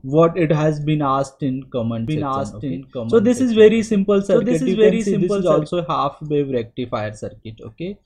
it has been asked in comment section okay so this is very simple circuit you can see this is also half wave rectifier circuit okay